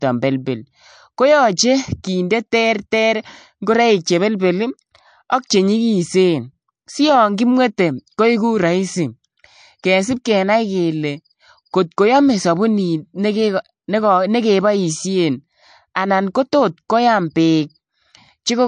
chuu belbel, koyoche kinde terter ing'oroik chebelbel ak chenyikisen siong'imwete koiku roisi kesip kenai kelee kotkoyome sobunit nekiko nekeboishen anan ko tot koyam beek